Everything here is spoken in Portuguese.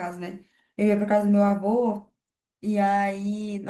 caso, né? Eu ia pra casa do meu avô, E aí,